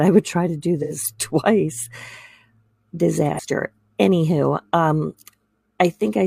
I would try to do this twice. Disaster. Anywho, um, I think I